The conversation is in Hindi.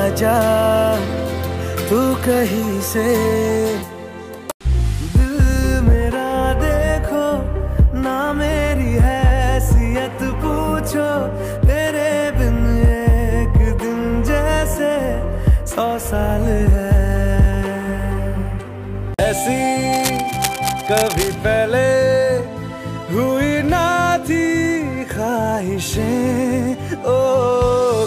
आजा तू कहीं से मेरा देखो ना मेरी हैसियत पूछो तेरे बिन एक दिन जैसे सौ साल है ऐसी कभी पहले हुई ना थी ख्वाहिशें ओ